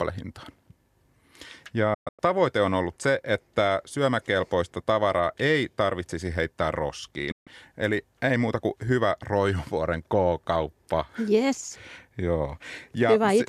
kappalehintaan. Ja tavoite on ollut se, että syömäkelpoista tavaraa ei tarvitsisi heittää roskiin. Eli ei muuta kuin hyvä Roijuvuoren K-kauppa. Yes. Joo. Ja hyvä